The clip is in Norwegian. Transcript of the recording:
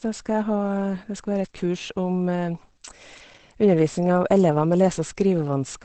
da skal jeg ha Det skal være et kurs om undervisning av elever med lese- og skrivevansker.